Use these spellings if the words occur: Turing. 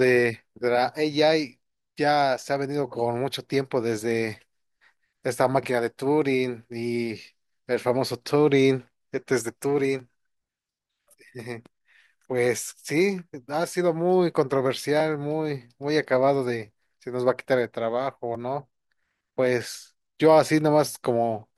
de, de la AI ya se ha venido con mucho tiempo desde esta máquina de Turing y el famoso Turing, test de Turing. Pues sí, ha sido muy controversial, muy, muy acabado de si nos va a quitar el trabajo o no. Pues yo así nomás como